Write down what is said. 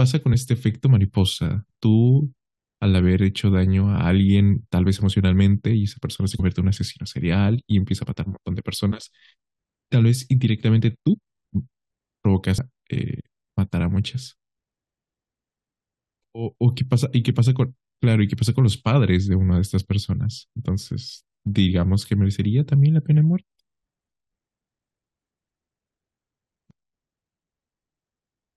pasa con este efecto mariposa? Tú, al haber hecho daño a alguien, tal vez emocionalmente, y esa persona se convierte en un asesino serial y empieza a matar a un montón de personas, tal vez indirectamente tú provocaste eh, matara a muchas. O, o qué pasa, y qué pasa con, claro, y qué pasa con los padres de una de estas personas. Entonces, digamos que merecería también la pena de muerte.